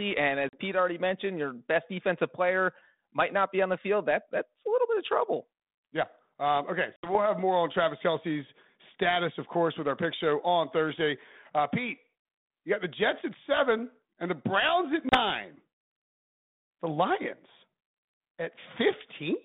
and as Pete already mentioned, your best defensive player might not be on the field. That that's a little bit of trouble. Yeah. Um, okay, we'll have more on Travis Kelce's status, of course, with our pick show on Thursday. Uh, Pete, you got the Jets at seven and the Browns at nine. The Lions at 15?